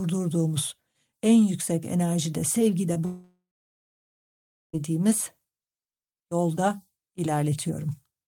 durdurduğumuz, en yüksek enerjide, sevgide, ilerlediğimiz yolda ilerletiyorum.